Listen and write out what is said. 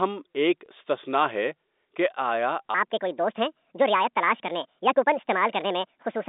ایک استثناء ہے کہ آیا آپ کے کوئی دوست ہیں جو رعایت تلاش کرنے یا کوپن استعمال کرنے میں خصوصا